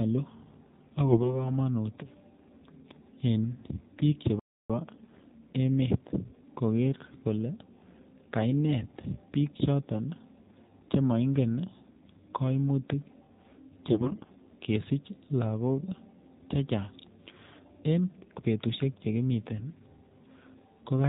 ak kobokamanut en biik chebo emet koger kole kainet biik choton che maingen kaimutik chebo kesich lagok chechang. En betusiek chekimiten ko